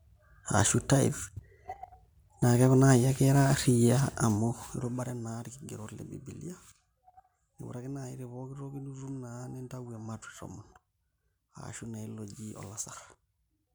arashu tithe naa keeku ake naai ira arriyia amu irubare naa irkigerot le Biblia ore naa ake naai te pooki toki nitum naa nintau ematua etomon arashu naa ilo oji olasarr.